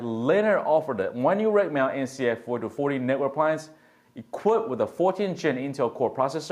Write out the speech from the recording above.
Lanner offered the one new rack-mount ncf 440 network appliance equipped with a 14th gen Intel Core processor